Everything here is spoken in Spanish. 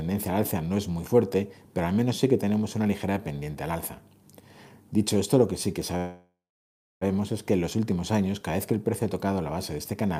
tendencia al alza no es muy fuerte, pero al menos sí que tenemos una ligera pendiente al alza. Dicho esto, lo que sí que sabemos es que en los últimos años, cada vez que el precio ha tocado la base de este canal,